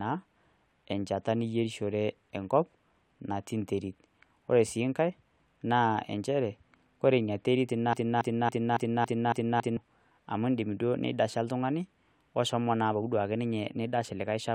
naa encheta niyierishore enkop natii enterit. Ore sii enkai na nchere, ore ina terit naa amu indim duo neidasha oltung'ani, oshomo naa anapu ninye eneidash olikai